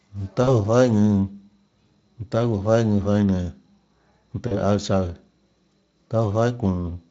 tahà guã zaihà ðùnâ tahà guã zainã ðùnâzainâ nénâ mønâ tùhå aíâ tsaøã tahà çuuã zaihà çuunå